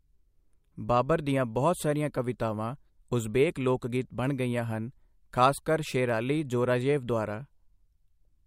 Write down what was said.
ਬਾਬਰ ਦੀਆਂ ਬਹੁਤ ਸਾਰੀਆਂ ਕਵਿਤਾਵਾਂ ਉਜ਼ਬੇਕ ਲੋਕ ਗੀਤ ਬਣ ਗਈਆਂ ਹਨ, ਖ਼ਾਸਕਰ ਸ਼ੇਰਾਲੀ ਜੋਰਾਯੇਵ ਦੁਆਰਾ।